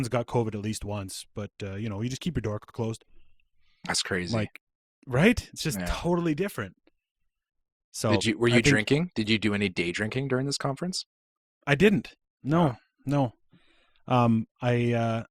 got COVID at least once, but uh, you know, you just keep your door closed. That's crazy. Like right? It's just yeah. totally different. So did you were you think, drinking? Did you do any day drinking during this conference? I didn't. No, oh. no. Um, I uh,